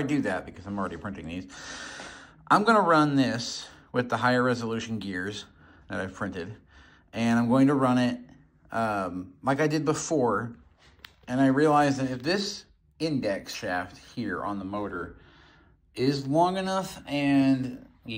do that, because I'm already printing these, I'm going to run this with the higher resolution gears that I've printed, and I'm going to run it um, like I did before, and I realized that if this index shaft here on the motor is long enough and